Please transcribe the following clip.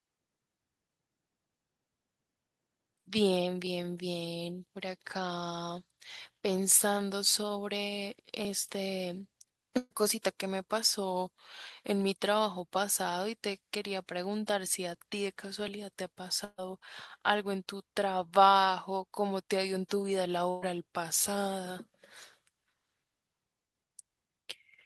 Bien, bien, bien. Por acá pensando sobre este una cosita que me pasó en mi trabajo pasado y te quería preguntar si a ti de casualidad te ha pasado algo en tu trabajo, cómo te ha ido en tu vida laboral pasada.